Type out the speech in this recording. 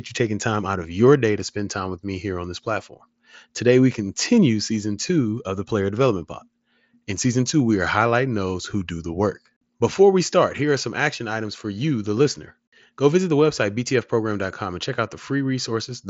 you taking time out of your day to spend time with me here on this platform. Today, we continue season two of the Player Development Pod. In season two, we are highlighting those who do the work. Before we start, here are some action items for you, the listener. Go visit the website btfprogram.com and check out the free resources, the